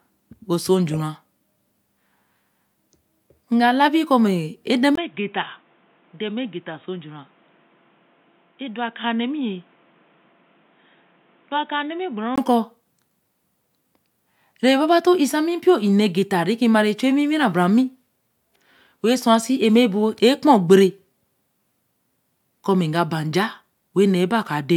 ōso njure na la bi koo m̄me e da ma geta e da ma geta osuju re, edo a kaa nee mi, do kan nse mi ke gbere kōo, re baba toō ē sa mi npio ē nēe geta re ki ma rēe chu ewiwi ra bara mi, wen su ma se emme e-bo- ekpen ogpe re kōo mi ga ba nja wen nee bāa kōo a den